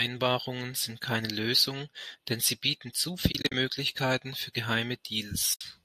Vereinbarungen sind keine Lösung, denn sie bieten zu viele Möglichkeiten für geheime Deals.